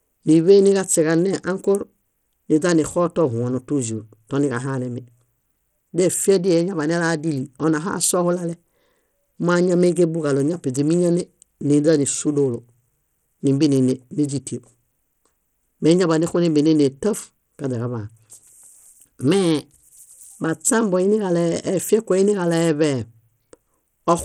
níḃe niġaśeġane ãkor niźanixo too huono túĵur, toniġahanemi. Defi díi eñaḃa nelaa díli onaho asohulae, moo áñameġebu ġaɭo ñapi źímiñane, niźanisu dólo nímbienine, níźitieb. Meñaḃa néxunembienene táf kaźaġaḃaan. Mee baśambo, iniġaɭo efiakue, iniġaɭo eḃeem,